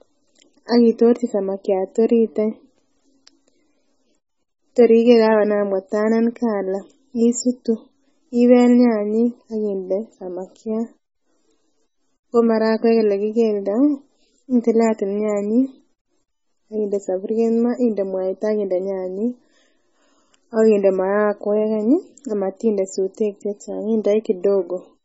ak itorchi samakiat orit any tor iker kakonam ko tanen colour isutu ibel nyanyik ak inde samakiat ko marakwek elekikeldoo itilatil nyanyik ak inde soburiet maa inde mwaita ak inde nyanyik ak inde marakwek any ih amotinde sutek chechang indoi kidogo